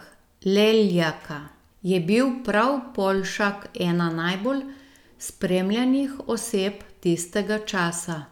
Leljaka je bil prav Poljšak ena najbolj spremljanih oseb tistega časa.